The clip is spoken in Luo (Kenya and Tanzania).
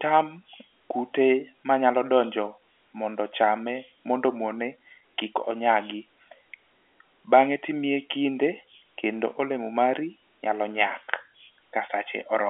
kute manyalo donjo mondo ochame mondo omone kik onyagi .Bang'e timiye kinde kendo olemo maru nyalo nyak ka sache